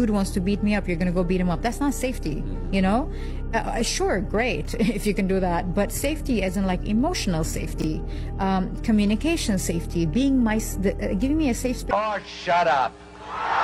wants to beat me up, you're gonna go beat him up. That's not safety, you know. Uh, uh sure, great if you can do that, but safety, as in like emotional safety, um, communication safety, being my, the, uh, giving me a safe space. Oh, shut up.